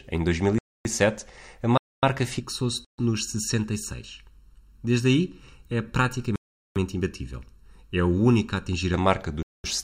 em 2007, a marca fixou-se nos 66. Desde aí, é praticamente imbatível. É o único a atingir a marca dos